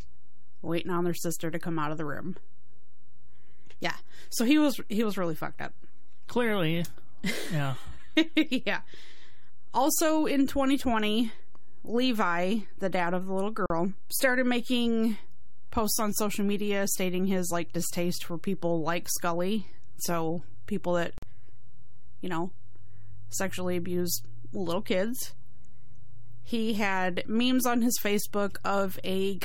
waiting on their sister to come out of the room. Yeah. So he was he was really fucked up. Clearly. Yeah. yeah. Also in 2020, Levi, the dad of the little girl, started making posts on social media stating his like distaste for people like Scully. So people that, you know, sexually abused little kids. He had memes on his Facebook of a